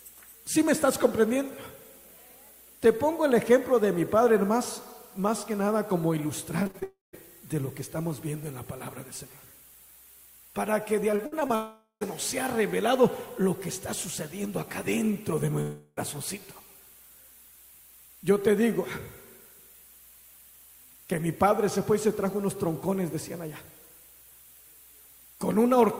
si me estás comprendiendo? Te pongo el ejemplo de mi padre más, más que nada como ilustrarte de lo que estamos viendo en la palabra del Señor para que de alguna nos sea revelado lo que está sucediendo acá dentro de nuestro corazoncito. Yo te digo que mi padre se fue y se trajo unos troncones, decían allá, con una